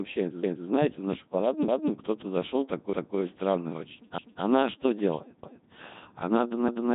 сообщает, знаете, в нашу парадную кто-то зашел такой странный очень. Она что делает? она